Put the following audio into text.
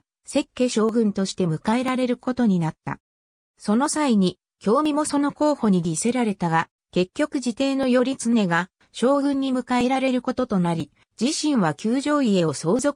石家将軍として迎えられることになった。その際に、興味もその候補に犠せられたが、結局自邸の頼常が将軍に迎えられることとなり、自身は九条家を相続